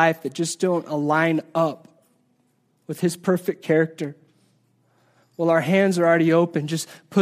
life that just don't align up with His perfect character. Well, our hands are already open. Just put